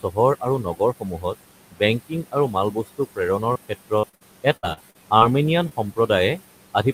চহৰ আৰু নগৰসমূহত বেংকিং আৰু ) মালবস্তু প্ৰেৰণৰ ক্ষেত্ৰত এটা আৰ্মেনিয়ান সম্প্ৰদায়ে